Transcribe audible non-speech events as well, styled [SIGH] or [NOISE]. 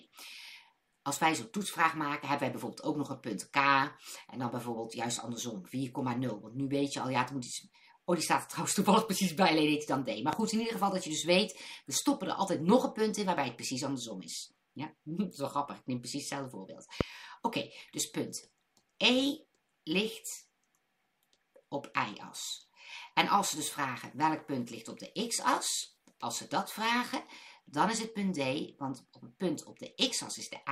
als wij zo'n toetsvraag maken, hebben wij bijvoorbeeld ook nog een punt K. En dan bijvoorbeeld juist andersom, 4,0. Want nu weet je al, ja, het moet iets... Oh, die staat er trouwens toevallig precies bij, alleen heet dan D. Maar goed, in ieder geval dat je dus weet, we stoppen er altijd nog een punt in waarbij het precies andersom is. Ja, [LAUGHS] dat is wel grappig. Ik neem precies hetzelfde voorbeeld. Oké, dus punt. E ligt op y-as. En als ze dus vragen welk punt ligt op de x-as, als ze dat vragen, dan is het punt D, want op het punt op de x-as is de